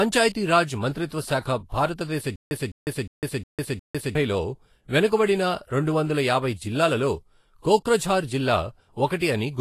పంచాయితీ రాజ్ మంత్రిత్వశాఖ భారతదేశ నలభైలో వెనుకబడిన రెండువందల యాభై జిల్లాలలో కోక్రఝార్ జిల్లా ఒకటి అని